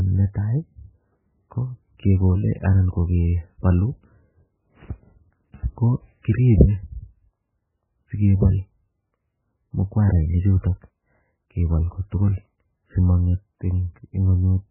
netai ko kegole anan ko kebaluu ko kiribeen sikebol mukwarainik chutoo kebaal kotugul sima ngeet en kweenyut